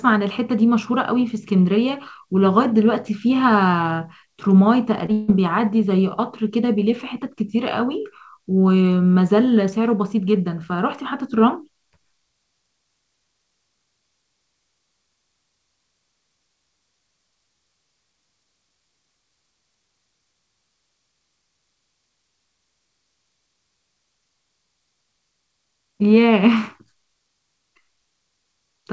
اسمع ان الحتة دي مشهورة قوي في اسكندرية ولغاية دلوقتي فيها تروماي تقريبا بيعدي زي قطر كده بيلف حتت كتير قوي وما زال سعره بسيط جدا فروحتي محطة الرمل ياه